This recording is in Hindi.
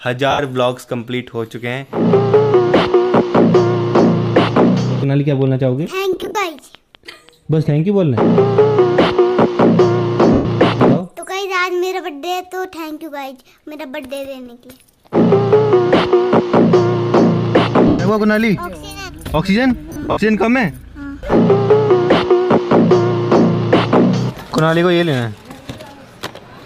हजार व्लॉग्स कंप्लीट हो चुके हैं सोनाली क्या बोलना चाहोगे थैंक यू गाइस बस थैंक यू बोलना तो गाइस आज मेरा बर्थडे है तो थैंक यू गाइस मेरा बर्थडे देने के लिए हुआ कुनाली ऑक्सीजन ऑक्सीजन कम है कुनाली को ये लेना है